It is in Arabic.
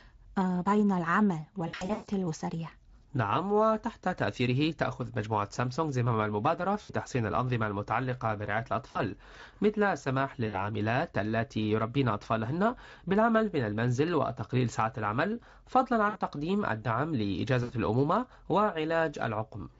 آه، بين العمل والحياة الأسرية نعم وتحت تأثيره تأخذ مجموعة سامسونج زمام المبادرة في تحسين الأنظمة المتعلقة برعاية الأطفال مثل السماح للعاملات التي يربين أطفالهن بالعمل من المنزل وتقليل ساعات العمل فضلا عن تقديم الدعم لإجازة الأمومة وعلاج العقم